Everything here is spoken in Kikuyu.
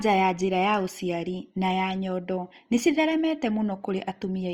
ya njĩra ya ũciari na ya nyondo nĩcitheremete mũno kũrĩ atumia